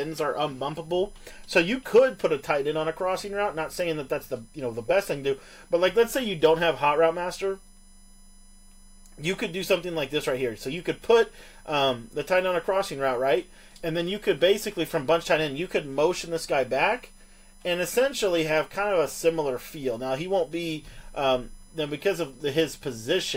ends are unbumpable. So you could put a tight end on a crossing route. Not saying that that's the you know the best thing to do, but like let's say you don't have hot route master you could do something like this right here. So you could put um, the tight end on a crossing route, right? And then you could basically, from bunch tight end, you could motion this guy back and essentially have kind of a similar feel. Now he won't be um, now because of his position,